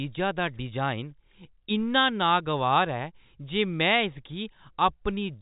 कमीजा दा डिजाइन इन्ना नागवार ऐ जे में इसगी अपनी